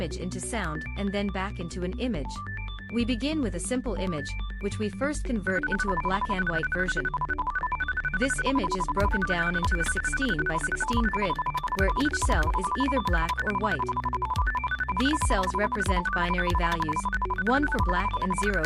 image into sound and then back into an image. We begin with a simple image, which we first convert into a black and white version. This image is broken down into a 16 by 16 grid, where each cell is either black or white. These cells represent binary values, 1 for black and 0